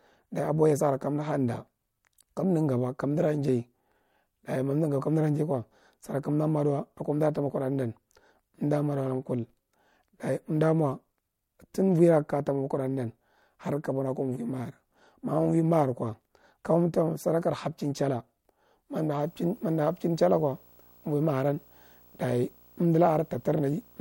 daye aboheya sara kandi lagiye daye ma gabe kaidi lajiye ko sira kanda maduwa ko undira to mo kudday da mah wa alon kul daye umdirco tin uvorn tamo kudhadidan, har kabin akow vaye makur mamauvoye makar know kana umta mo sakar habehin chla madi habehal chala ko umvoye makur laye umdulaka aran taradayi